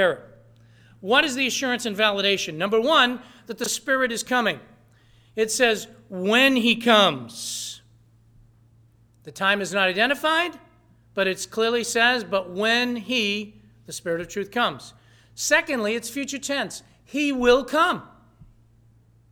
bear it. What is the assurance and validation? Number one, that the Spirit is coming. It says, when He comes. The time is not identified, but it clearly says, but when He, the Spirit of truth, comes. Secondly, it's future tense. He will come.